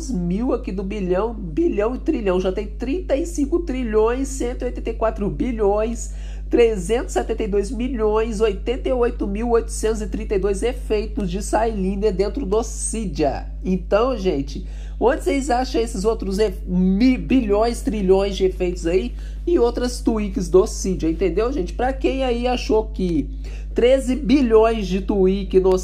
mil, aqui do bilhão, bilhão e trilhão. Já tem 35 trilhões, 184 bilhões, 372 milhões, 88.832 efeitos de Sailinder dentro do Cydia. Então, gente, onde vocês acham esses outros bilhões, trilhões de efeitos aí? E outras tweaks do Cydia, entendeu, gente? Para quem aí achou que 13 bilhões de tweet que